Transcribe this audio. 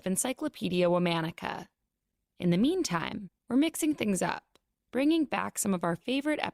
of Encyclopedia Womanica. In the meantime, we're mixing things up, bringing back some of our favorite